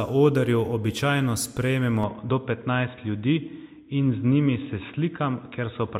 zaodrju običajno sprejmemo do petnajst ljudi in z njimi se slikam, ker so